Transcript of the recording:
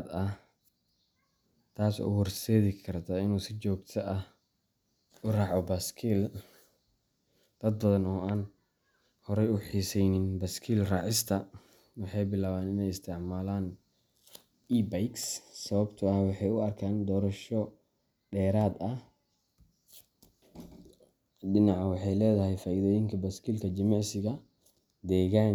ah, taas oo u horseedi karta inuu si joogto ah u raaco baaskiil. Dad badan oo aan horay u xiisaynin baaskiil raacista waxay bilaabaan in ay isticmaalaan e-bikes sababtoo ah waxay u arkaan doorasho dhexdhexaad ah: dhinac waxay leedahay faa’iidooyinka baaskiilka jimicsiga, deegaanka